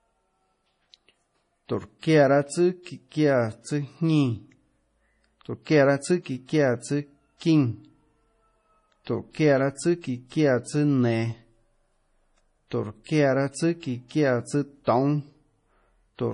tórå çiáã tsùâ çíã çiáã tsùâ ñínã, tórå çiáã tsùâ çíã çiáã tsùâ çínã, tórå çiáã tsùâ çíã çiáã tsùâ nenå, tórå çiáã tsùâ çíã çiáã tsùâ toúnâ, tórå